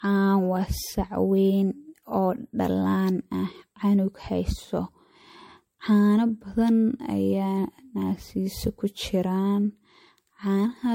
Sacaan waa sac weyn ,oo dhallaan ah ,canug haysto ,caana badan ayaa naskiisa ku jiraan ,canahaas